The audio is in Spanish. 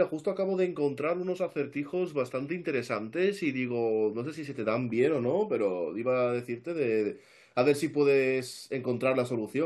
justo acabo de encontrar unos acertijos bastante interesantes y digo, no sé si se te dan bien o no, pero iba a decirte de, a ver si puedes encontrar la solución